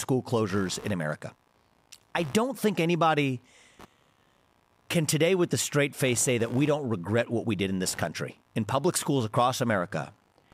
school closures in America. I don't think anybody can today, with the straight face, say that we don't regret what we did in this country, in public schools across America,